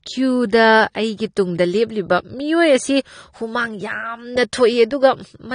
ꯀ꯭ꯌꯨꯗ ꯑꯩꯒꯤ ꯇꯨꯡꯗ ꯂꯦꯞꯂꯤꯕ ꯃꯤꯑꯣꯏ ꯑꯁꯤ ꯍꯨꯃꯥꯡ ꯌꯥꯝꯅ ꯊꯣꯛꯏ ꯑꯗꯨꯒ